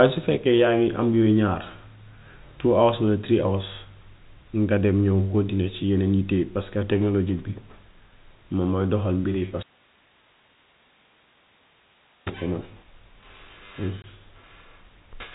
su fekkee yaa ngi am yooyu ñaar, two hours walla tree hours nga dem ñów konine ci yeneen yitte yi paska technology bi moom mooy doxol mbir yi paska ko man.